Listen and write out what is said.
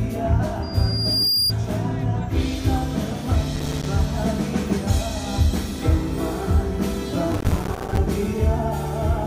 dia.